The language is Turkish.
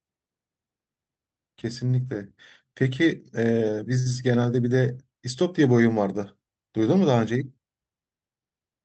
kesinlikle. Peki eee, biz genelde bir de istop diye bir oyun vardı. Duydun mu daha önce?